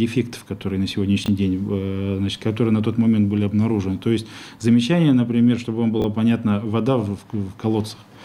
дефектов, которые на сегодняшний день, значит, которые на тот момент были обнаружены. То есть замечание, например, чтобы вам было понятно, вода в, в колодцах.